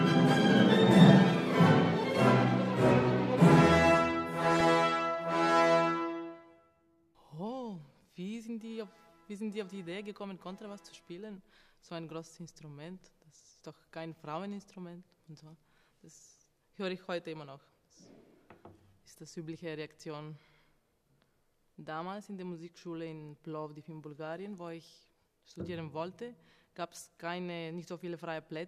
Oh, wie sind die auf wie sind Sie auf die Idee gekommen, Kontrabass zu spielen? So ein großes Instrument, das ist doch kein Fraueninstrument und so. Das höre ich heute immer noch. Das ist das übliche Reaktion. Damals in der Musikschule in Plovdiv in Bulgarien, wo ich studieren wollte, gab es keine, nicht so viele freie